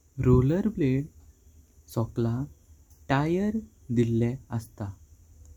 रोलरब्लाडाक सगळा टायर दिल्लें असता